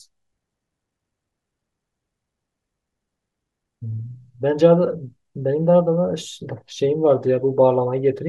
Hmm. Bence Ad- benim de Adana ş- şeyim vardı ya bu bağlamayı getireyim